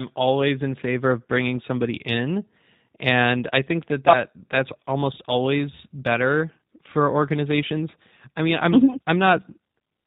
always in favor of bringing somebody in, and I think that oh. that that's almost always better for organizations. I mean, I'm mm-hmm. I'm not